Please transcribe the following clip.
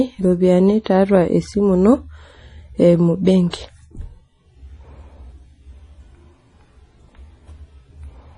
iropiyiani tiatua esimu ino eimu benki.